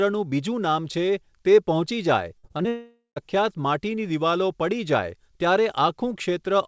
બીજું નામ છે, તે પહોંચી જાય અને પ્રખ્યાત માટીની દિવાલો પડી જાય, ત્યારે આખું ક્ષેત્ર